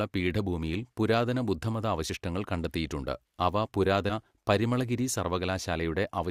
പീഠഭൂമിയിൽ പുരാതന ബുദ്ധമത അവശിഷ്ടങ്ങൾ കണ്ടെത്തിയിട്ടുണ്ട്, അവ പുരാതന പരിമളഗിരി സർവകലാശാലയുടെ